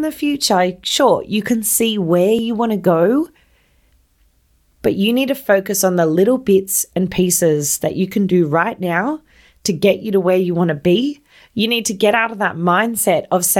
the future, sure, you can see where you want to go, but you need to focus on the little bits and pieces that you can do right now to get you to where you want to be. You need to get out of that mindset of